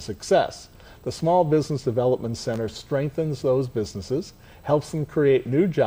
success, the Small Business Development Center strengthens those businesses, helps them create new